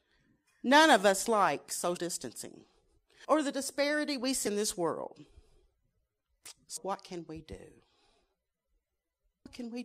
None of us like social distancing or the disparity we see in this world. So, what can we do? What can we